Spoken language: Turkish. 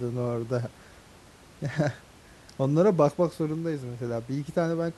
orada. Onlara bakmak zorundayız mesela. Bir iki tane ben